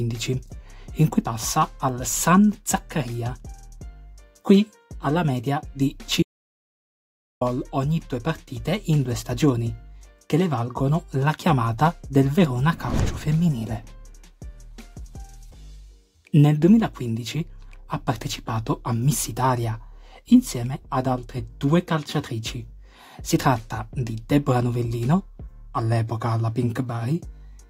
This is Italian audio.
in cui passa al San Zaccaria. Qui ha la media di circa gol ogni due partite in due stagioni, che le valgono la chiamata del Verona Calcio femminile. Nel 2015 ha partecipato a Miss Italia insieme ad altre due calciatrici. Si tratta di Deborah Novellino, all'epoca alla Pink Bari,